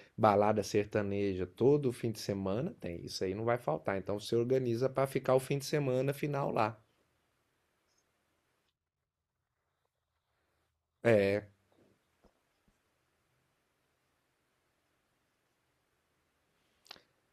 balada sertaneja todo fim de semana, tem. Isso aí não vai faltar. Então você organiza para ficar o fim de semana final lá. É,